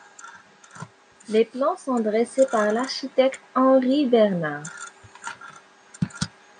Les plans sont dressés par l’architecte Henry Bernard.